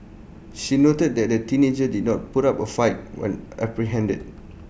she noted that the teenager did not put up A fight when apprehended